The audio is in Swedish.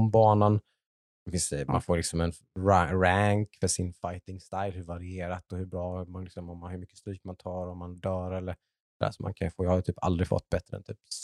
banan. Det finns, eh, ja. Man får liksom en rank för sin fighting style, hur varierat och hur bra, man liksom, om man, hur mycket stryk man tar, om man dör eller där. Så man kan få, jag har typ aldrig fått bättre än typ